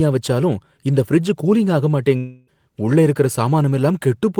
வச்சாலும் இந்த fridge cooling ஆகமாட்டேங்குது, உள்ள இருக்குற சாமானம் எல்லாம் கெட்டுப்